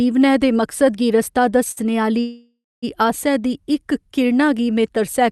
जीवनै दे मकसद गी रस्ता दस्सने आह्‌ली आसै दी इक किरणा गी में तरसै